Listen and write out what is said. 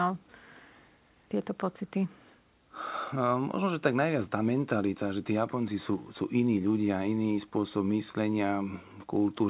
mal tieto pocity? E, možno, že tak najviac tá mentalita, že tí Japonci sú, sú iní ľudia, iný spôsob myslenia, kultúry,